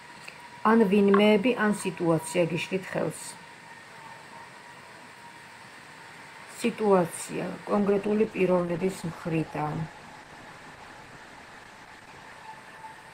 ან ვინმეები, ან სიტუაცია გიშლით ხელსო. სიტუაცია კონკრეტული პიროვნების მხრიდან.